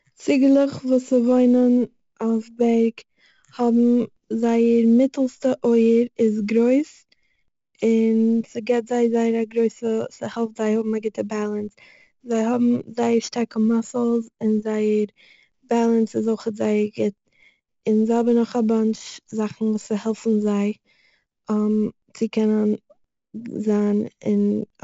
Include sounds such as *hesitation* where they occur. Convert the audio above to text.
ציגעלעך וואס ס'וואוינען אויף בערג האבן זייער מיטלסטע אויער איז גרויס און ס'געט זיי זייערע גרויסע, ס'העלפט זיי האבן א גוטע בעלענס, זיי האבן זייער שטארקע מאסעלס און זיי בעלענסען זיך זייער גוט און זיי האבן נאך א באנטש זאכן וואס העלפן זיי צו קענען זיי *hesitation* און